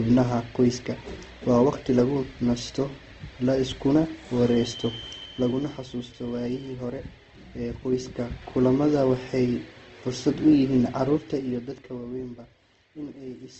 xubnaha qoyska waa waqti lagu nasto laskuna waresto laguna xasusto wayahi hore ee qoyska, kulamaada waxee fursaad uyihin carurta iyo dadka wawenba in ee